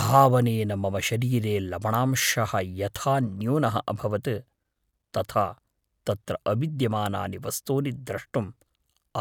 धावनेन मम शरीरे लवणांशः यथा न्यूनः अभवत्, तथा तत्र अविद्यमानानि वस्तूनि द्रष्टुम्